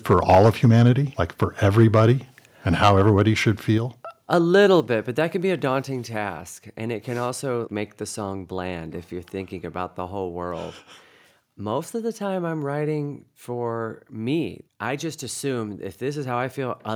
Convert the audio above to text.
for all of humanity like for everybody and how everybody should feel a little bit, but that can be a daunting task. And it can also make the song bland if you're thinking about the whole world. Most of the time, I'm writing for me. I just assume if this is how I feel,